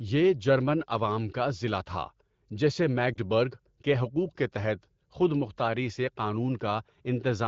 یہ جرمن عوام کا ضلع تھا، جسے میگڈبرگ کے حقوق کے تحت خود مختاری سے قانون کا انتظام